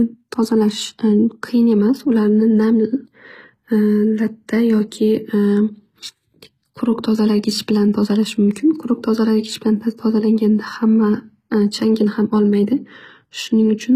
tozalash qiyin emas. Ularni nam latta yoki quruq tozalagich bilan tozalash mumkin. Quruq tozalagich bilan tozalanganda hamma changini ham olmaydi shuning uchun